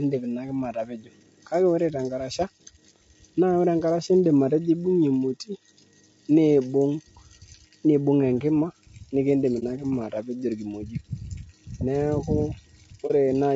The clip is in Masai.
kindim ina kima atapejo kake ore tenkarasha naa ore enkarasha indim atejo aibung'ie emoti niibung' enkima, nikiindima ina kima atapejo irkimojik neeku ore naai